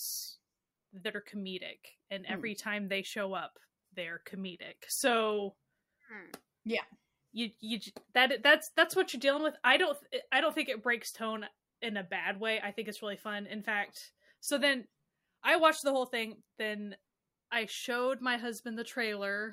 that are comedic and hmm. every time they show up, they're comedic. So hmm. Yeah. You you that that's that's what you're dealing with. I don't I don't think it breaks tone in a bad way. I think it's really fun. In fact, so then I watched the whole thing, then I showed my husband the trailer.